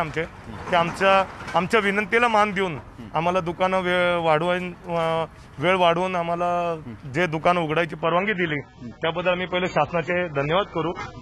आहे आमचे की आमच्या आमच्या विनंतीला मान देऊन आम्हाला दुकानं वेळ वाढवून वेळ वाढवून आम्हाला जे दुकानं उघडायची परवानगी दिली त्याबद्दल आम्ही पहिले शासनाचे धन्यवाद करू